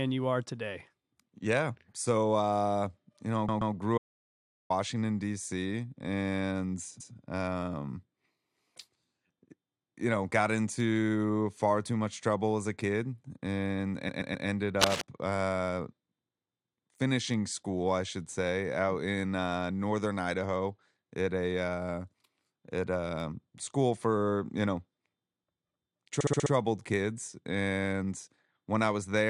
you are today. Yeah. So uh, you know, grew Washington D.C. and um, you know, got into far too much trouble as a kid and ended up uh, finishing school, I should say, out in uh, northern Idaho at a uh, at a um, school for you know troubled kids. And when I was there,